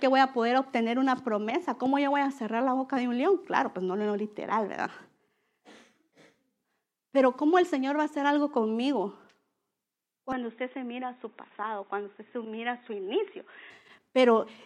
que voy a poder obtener una promesa, ¿cómo yo voy a cerrar la boca de un león? Claro, pues no lo literal, ¿verdad? Pero ¿cómo el Señor va a hacer algo conmigo? Cuando usted se mira su pasado, cuando usted se mira a su inicio. Pero